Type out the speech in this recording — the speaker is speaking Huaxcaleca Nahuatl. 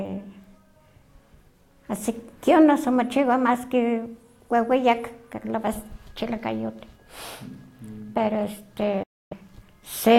kion noso mochiwa maski weweyak calab- chilakayota pero este se